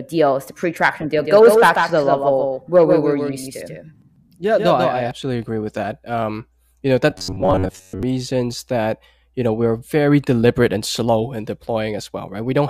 deals the pre-traction deal goes back to the level where we were used to yeah no i, I absolutely agree with that um you know that's one of the reasons that you know we're very deliberate and slow in deploying as well right we don't